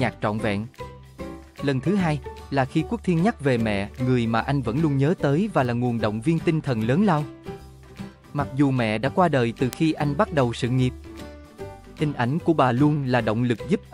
nhạc trọn vẹn. Lần thứ hai là khi Quốc Thiên nhắc về mẹ, người mà anh vẫn luôn nhớ tới và là nguồn động viên tinh thần lớn lao. Mặc dù mẹ đã qua đời từ khi anh bắt đầu sự nghiệp, hình ảnh của bà luôn là động lực giúp